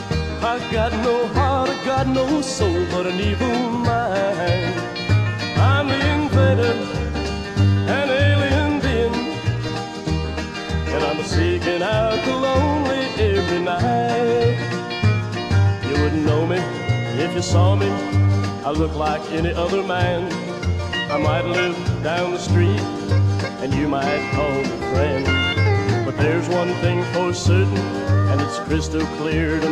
got no heart, I got no soul, but an evil mind. I'm the invader, an alien being, and I'm seeking out the lonely every night. You wouldn't know me if you saw me. I look like any other man. I might live down the street, and you might call me friend. But there's one thing for certain, and it's crystal clear to